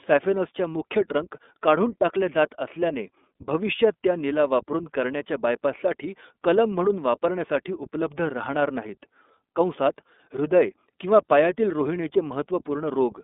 सॅफेनसच्या मुख्य ट्रंक काढून टाकल्या जात असल्याने, भविष्यात त्या नीला वापरून करण्याच्या बायपाससाठी कलम म्हणून वापरण्यासाठी उपलब्ध राहणार नाहीत कंसात हृदय किंवा पायातील रोहिणीचे महत्त्वपूर्ण रोग.